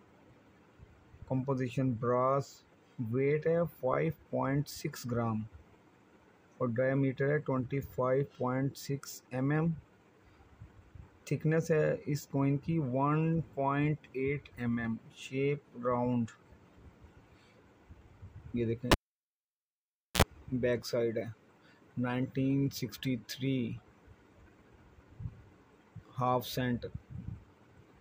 composition brass weight ہے five point six gram اور diameter ہے twenty five point six M M thickness ہے اس coin کی one point eight M M shape round یہ دیکھیں بیک سائڈ ہے nineteen sixty three half Saint